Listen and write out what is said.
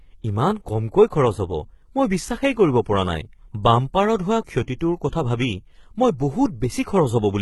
ইমান কমকৈ খৰচ হ’ব মই বিশ্বাসেই কৰিব পৰা নাই! বাম্পাৰত হোৱা ক্ষতিটোৰ কথা ভাবি মই বহুত বেছি খৰচ হ’ব